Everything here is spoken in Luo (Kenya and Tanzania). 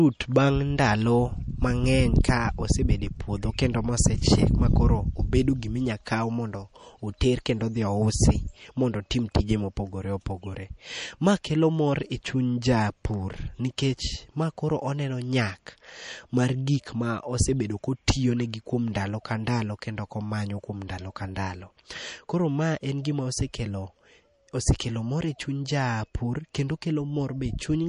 bang' ndalo mang'eny ka osebedo e puodho kendo mosechiek makoro obedo gimi nyakaw mondo oter kendo odhi ousi mondo otim tije mopogore opogore. Ma kelo mor e chuny japur nikech ma koro oneno nyak mar gik ma osebedo kotiyo negi kuom ndalo ka ndalo kendo komanyo kuom ndalo ka ndalo. Koro ma en gimosekelo mor e chuny japur kendo kelo mor be e chuny